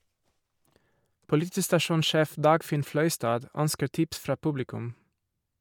Politistasjonssjef Dagfinn Fløystad ønsker tips fra publikum.